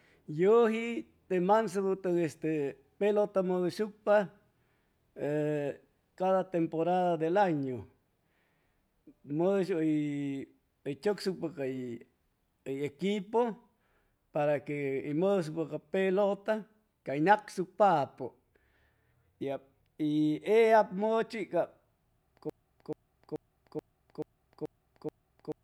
Yʉji te mansebutʉg este pelota mʉdʉyshucpa oo cada temporada del añu hʉy chʉcshucpa cay ʉy equipo para que hʉy mʉdʉsucpa ca pelota cay nacsucpapʉ y ellab mʉchi cap como